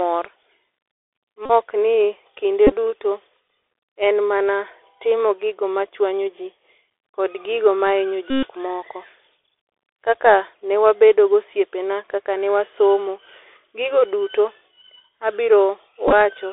mor. Ma ok ni kinde duto en mana timo gigo ma chwanyo ji, kod gigo ma hinyo moko. Kaka ne wabedo gi osepena, kaka ne wasomo, gigo duto abiro wacho